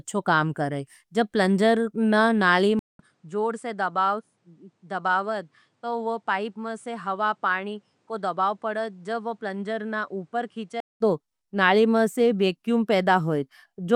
अच्छो काम करें। जब प्लंजर ना नाली में जोर से दबाव दबावत, तो वो पाइप में से हवा, पाणी को दबाव पड़त, जब वो प्लंजर ना उपर खिचे, तो नाली में से वेक्क्यूम पेदा होई। जो